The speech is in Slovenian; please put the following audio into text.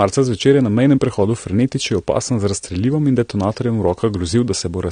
marca zvečer je na mejnem prehodu Fernetiči opasan z razstrelivom in z detonatorjem v rokah grozil, da se bo